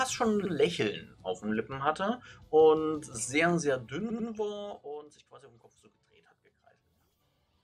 fast schon Lächeln auf den Lippen hatte und sehr, sehr dünn war und sich quasi auf den Kopf so gedreht hat, gegreifen.